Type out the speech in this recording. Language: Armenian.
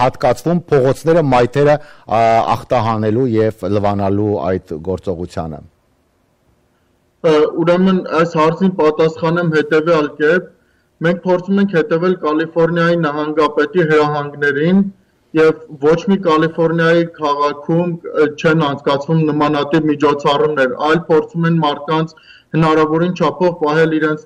հատկացվում փողոցները, մայթերը ախտահանելու եւ լվանալու այդ գործողությանը ուրեմն այս հարցին պատասխանեմ հետևյալ կերպ. մենք փորձում ենք հետևել Կալիֆոռնիայի նահանգապետի հրահանգներին եւ ոչ մի Կալիֆոռնիայի քաղաքում չեն անցկացվում նմանատիպ միջոցառումներ, այլ փորձում են մարդկանց հնարավորին չափով պահել իրենց